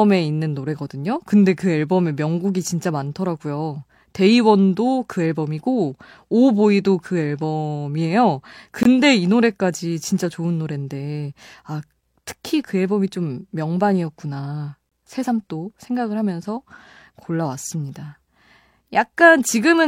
있는 노래거든요. 근데 그 앨범에 명곡이 진짜 많더라고요. 데이원도 그 앨범이고 오보이도 그 앨범이에요. 근데 이 노래까지 진짜 좋은 노래인데 아 특히 그 앨범이 좀 명반이었구나 새삼 또 생각을 하면서 골라왔습니다. 약간 지금은